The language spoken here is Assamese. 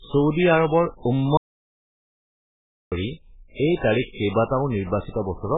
ছৌদি আৰবৰ উম্ম অনুসৰি, এই তাৰিখ কেইবাটাও নিৰ্বাচিত বছৰত